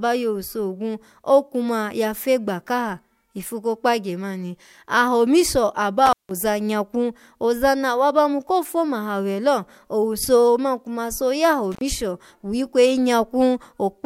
abayo owuso ogwu, okuma ya fegba kaha ifu kokpagye mani aha omisho aba woza nyakwu oza nawa ba yimu ko fa maha we lo, owuso mani kuma so yaha omisho wikweyi nyakwu